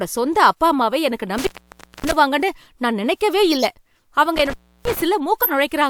சொந்த அப்பா அம்மாவே எனக்கு பண்ணுவாங்கனு நான் நினைக்கவே இல்ல. அவங்க பிரைவசில மூக்கை நுழைக்கறாங்க.